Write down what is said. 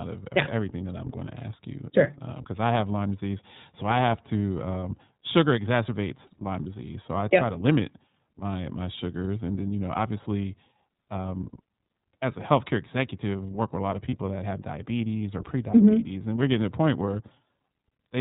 out of yeah. everything that I'm going to ask you. Sure. Because um, I have Lyme disease, so I have to um, sugar exacerbates Lyme disease. So I yep. try to limit my my sugars, and then you know, obviously, um, as a healthcare executive, work with a lot of people that have diabetes or mm-hmm. pre-diabetes, mm-hmm. and we're getting to a point where they